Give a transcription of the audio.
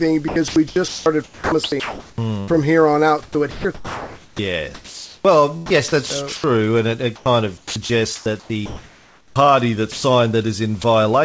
because we just started promising mm. from here on out to adhere to it. Yes. Well, yes, that's so. true, and it, it kind of suggests that the party that signed that is in violation